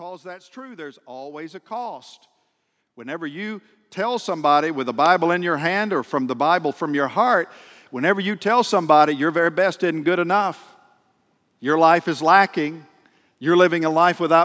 because that's true, there's always a cost. Whenever you tell somebody with a Bible in your hand or from the Bible from your heart, whenever you tell somebody your very best isn't good enough, your life is lacking, you're living a life without